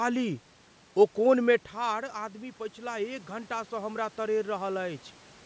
शेफाली, ओ कोनमे ठाढ़ आदमी पछिला एक घण्टासँ हमरा तरेड़ रहल अछि।